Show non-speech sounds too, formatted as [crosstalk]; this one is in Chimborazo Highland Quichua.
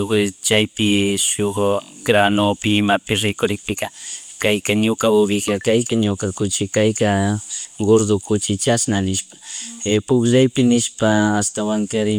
chaypi shuk granopi imapi rikurikpika kayka ñuka oveja, kayka ñuka cuchi, kayka [hesitation] gordo kuchi chashna nishpa [noise] pukllaypi nishpa ashtawankari